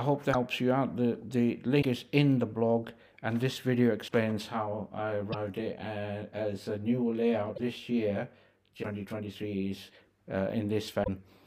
hope that helps you out. The, the link is in the blog and this video explains how I arrived at uh, as a new layout this year, 2023 is uh, in this fashion.